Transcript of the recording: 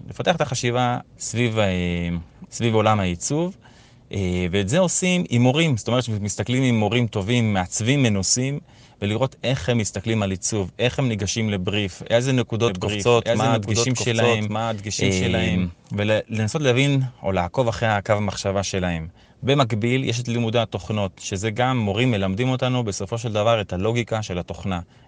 לפתח את החשיבה סביב, אה, סביב עולם העיצוב, אה, ואת זה עושים עם מורים, זאת אומרת שמסתכלים עם מורים טובים, מעצבים מנוסים, ולראות איך הם מסתכלים על עיצוב, איך הם ניגשים לבריף, איזה נקודות קופצות, מה הדגשים שלהם, אמ, ולנסות להבין או לעקוב אחרי הקו המחשבה שלהם. במקביל, יש את לימודי התוכנות, שזה גם מורים מלמדים אותנו בסופו של דבר את הלוגיקה של התוכנה.